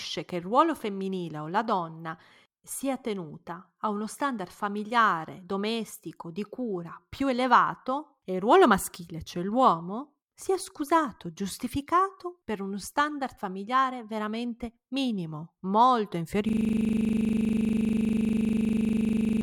che il ruolo femminile o la donna sia tenuta a uno standard familiare, domestico, di cura più elevato e il ruolo maschile, cioè l'uomo, sia scusato, giustificato per uno standard familiare veramente minimo, molto inferiore